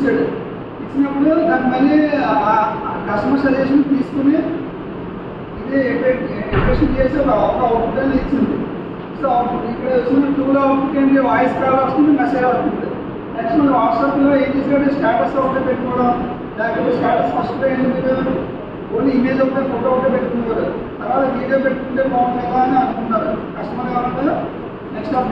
ఇచ్చాడు ఇచ్చినప్పుడు దాని మళ్ళీ కస్టమర్ సజెషన్ తీసుకుని ఇదే ఎక్స్ప్రెషన్ చేసి ఒక అవుట్పుట్ అని ఇచ్చింది సో అవుట్పుట్ ఇక్కడ వచ్చిన టూలో అవుట్పుట్ ఏంటి వాయిస్ కాల్ వస్తుంది మెసేజ్ అవుతుంది నెక్స్ట్ మనం వాట్సాప్లో ఏం చేసుకుంటే స్టేటస్ ఒకటే పెట్టుకోవడం లేకపోతే స్టేటస్ ఫస్ట్ ఏంటంటే ఓన్లీ ఇమేజ్ ఒకటే ఫోటో ఒకటే పెట్టుకున్నారు తర్వాత వీడియో పెట్టుకుంటే బాగుంటుందా అని అనుకున్నారు కస్టమర్ కావాలంటే నెక్స్ట్